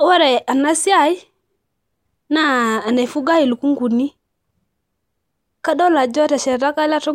ore enasiai na enaifugai ilukunguni, kadolta ajo eteshetaka